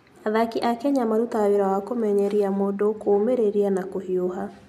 Athaki a Kenya marutaga wĩra wa kũmenyeria mũndũ kũũmĩrĩria na kũhiũha.